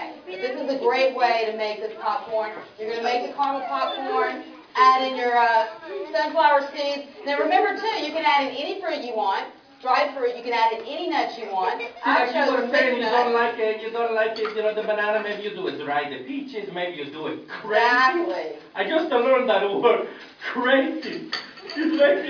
But this is a great way to make this popcorn. You're going to make the caramel popcorn add in your uh, sunflower seeds. Now remember too, you can add in any fruit you want. Dried fruit, you can add in any nut you want. See, I like chose saying, you don't like it, you don't like it, you know, the banana, maybe you do it dry. the peaches, maybe you do it crazy. Exactly. I just learned that word, crazy. It's making,